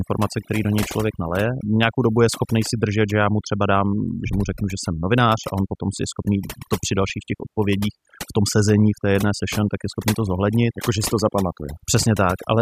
informace, které do něj člověk naleje. Nějakou dobu je schopný si držet, že já mu třeba dám, že mu řeknu, že jsem novinář a on potom si je schopný to při dalších těch odpovědích v tom sezení v té jedné session, tak je schopný to zohlednit. Jakože si to zapamatuje. Přesně tak, ale